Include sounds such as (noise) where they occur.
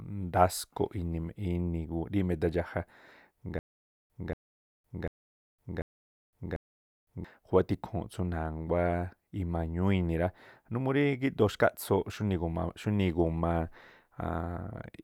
ndas̱ko̱ ini̱ (hesitation) rí meda dxaꞌja, ngaa̱ Kkhúwá tikhuu tsú na̱nguá ima̱ñúú ini̱ rá, numuu rí gíꞌdoo xkáꞌtso̱o̱ꞌ xunii igu̱m, xunii igu̱ma (hesitation)